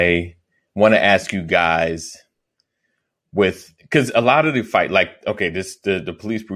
want to ask you guys with because a lot of the fight, like okay, this the the police